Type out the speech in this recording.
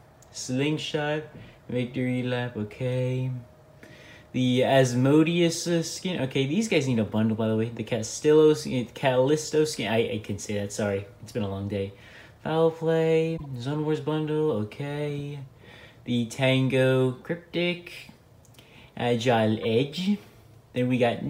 Slingshot, Victory Lap, okay. The Asmodeus uh, skin, okay, these guys need a bundle, by the way. The Castillo skin, Callisto skin, I, I can say that, sorry. It's been a long day. Foul Play, Zone Wars bundle, okay. The Tango Cryptic, Agile Edge, then we got